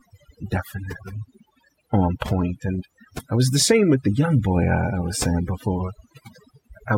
definitely on point. And I was the same with the young boy I, was saying before. I